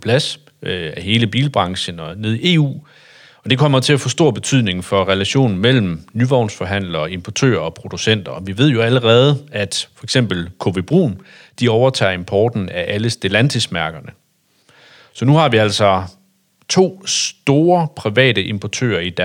plads øh, af hele bilbranchen og ned i EU. Og det kommer til at få stor betydning for relationen mellem nyvognsforhandlere, importører og producenter. Og vi ved jo allerede, at for eksempel KV Brun, de overtager importen af alle Stellantis-mærkerne. Så nu har vi altså to store private importører i